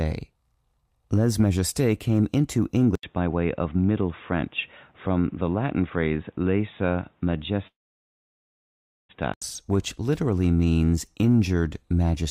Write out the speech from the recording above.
Lèse-majesté came into English by way of Middle French, from the Latin phrase laesa majestas, which literally means injured majesty.